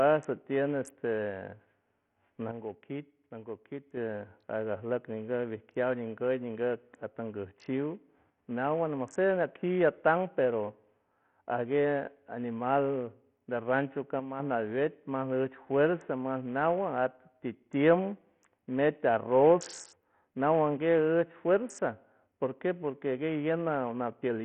andie este nango kit nango kit tie alak ninga linga miski atanka shiu mawan noboshe nju ati nisan pero ajge animal de rancho tomalej tas fuerza nawan at fiam metarroz nawangue it fuerza porque porque en ella llena una tizli